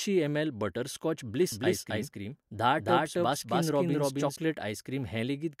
ML butterscotch bliss ice cream, धा tubs Baskin Robbins chocolate ice cream हें लेगीत